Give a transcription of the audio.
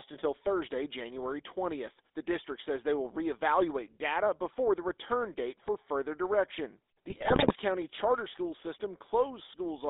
until Thursday, January 20th. The district says they will reevaluate data before the return date for further direction. The Evans County Charter School System closed schools